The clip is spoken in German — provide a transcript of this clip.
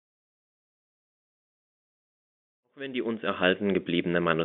Sprache spricht Gott? Auch wenn die uns erhalten gebliebenen